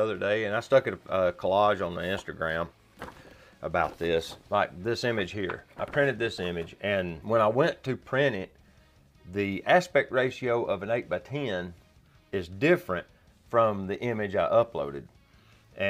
other day and I stuck a, a collage on the Instagram about this. Like this image here. I printed this image and when I went to print it, the aspect ratio of an 8 by 10 is different from the image I uploaded.